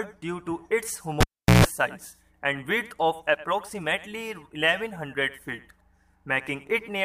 Earth due to its humongous size and width of approximately 1100 feet, making it